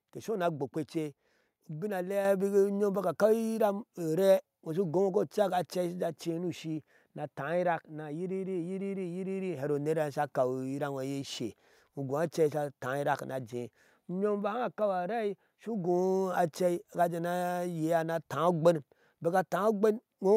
ke sho ni agbokpe ece, ubin alea unyom bik akaw iran iree ijo shu goono kocak acei ajee ace ni ushii ni ataa irak ni ayiriri ayiriri here unerha sha kaw taa irak ni ajee unyom bik haa akaw arei shu goo acei ga ajee ni a yea ni ataaugben bik ataa ogben iŋo